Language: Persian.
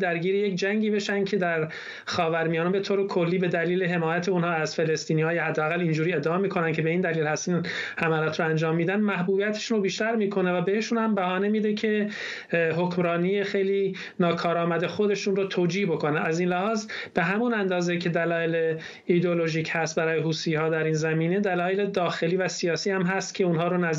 درگیر یک جنگی بشن که در خاورمیانه به طور کلی به دلیل حمایت اونها از فلسطینی های حداقل اینجوری ادعا میکنن که به این دلیل هستن حملات رو انجام میدن محبوبیتشون رو بیشتر میکنه و بهشون هم بهانه میده که حکمرانی خیلی ناکارآمد خودشون رو توجیه بکنه. از این لحاظ به همون اندازه که دلایل ایدولوژیک هست برای حوسی ها در این زمین زمینه دلایل داخلی و سیاسی هم هست که اونها رو نزدیک